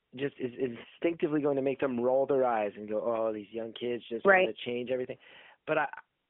just is, is instinctively going to make them roll their eyes and go, Oh, these young kids just right. want to change everything. But I